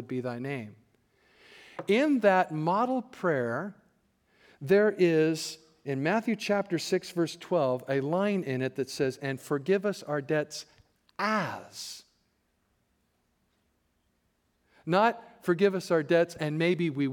be thy name. In that model prayer, there is, in Matthew chapter 6, verse 12, a line in it that says, And forgive us our debts as. Not forgive us our debts, and maybe we